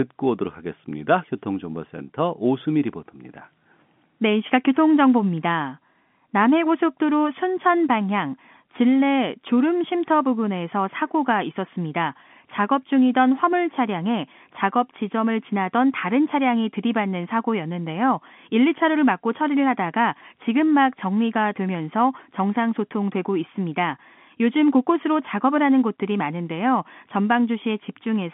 듣고 오도록 하겠습니다. 교통정보센터 오수미 리포터입니다. 네, 이 시각 교통정보입니다. 남해고속도로 순천 방향 진례 졸음쉼터 부근에서 사고가 있었습니다. 작업 중이던 화물 차량에 작업 지점을 지나던 다른 차량이 들이받는 사고였는데요. 1, 2차로를 막고 처리를 하다가 지금 막 정리가 되면서 정상 소통되고 있습니다. 요즘 곳곳으로 작업을 하는 곳들이 많은데요. 전방주시에 집중해서